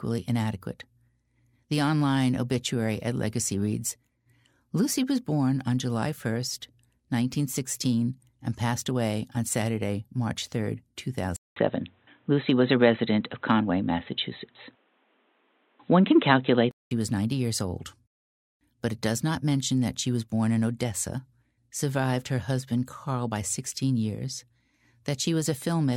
equally inadequate. The online obituary at Legacy reads Lucy was born on July 1st, 1916, and passed away on Saturday, March 3rd, 2007. Lucy was a resident of Conway, Massachusetts. One can calculate that she was 90 years old, but it does not mention that she was born in Odessa, survived her husband Carl by 16 years, that she was a film